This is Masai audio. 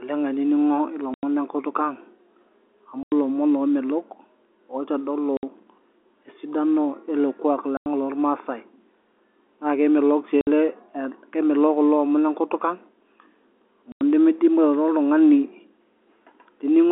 oleng ainining'o ilomon le nkutuk ang, amu ilomon loomelok oitodolu esidano wele kuak lang lolmaasai. Naa kemelok sii ele, kemelok kulo omon lenkutuk ang, amu indimidimi airoro oltung'ani nining'ong'o,